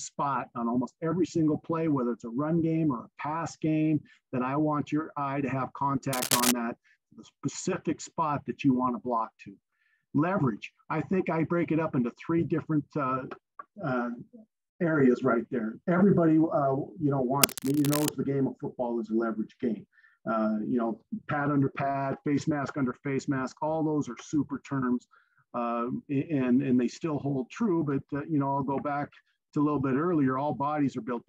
spot on almost every single play, whether it's a run game or a pass game, that I want your eye to have contact on that the specific spot that you want to block to. Leverage. I think I break it up into three different uh, uh, areas right there. Everybody, uh, you know, wants you knows the game of football is a leverage game. Uh, you know, pad under pad, face mask under face mask. All those are super terms um, and and they still hold true. But uh, you know, I'll go back to a little bit earlier. All bodies are built